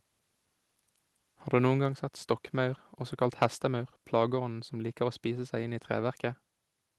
Har du noen gang sett stokkmaur, også kalt hestemaur, plageånden som liker å spise seg inn i treverket?